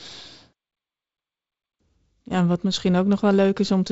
Ja, wat misschien ook nog wel leuk is om te